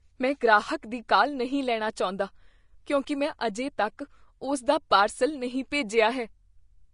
ਮੈਂ ਗ੍ਰਾਹਕ ਦੀ ਕਾਲ ਨਹੀਂ ਲੈਣੀ ਚਾਹੁੰਦਾ ਕਿਉਂਕਿ ਮੈਂ ਅਜੇ ਤੱਕ ਉਸ ਦਾ ਪਾਰਸਲ ਨਹੀਂ ਭੇਜਿਆ ਹੈ।